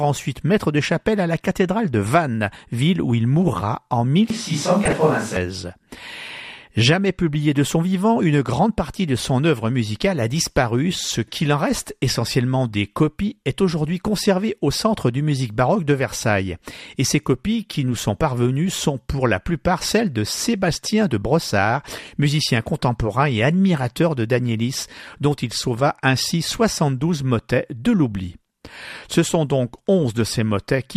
ensuite maître de chapelle à la cathédrale de Vannes, ville où il mourra en 1696. Jamais publié de son vivant, une grande partie de son œuvre musicale a disparu. Ce qu'il en reste, essentiellement des copies, est aujourd'hui conservé au Centre du musique baroque de Versailles. Et ces copies qui nous sont parvenues sont pour la plupart celles de Sébastien de Brossard, musicien contemporain et admirateur de Danielis, dont il sauva ainsi 72 motets de l'oubli. Ce sont donc onze de ces motets qui,